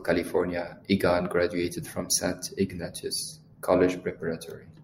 California, Egan graduated from Saint Ignatius College Preparatory.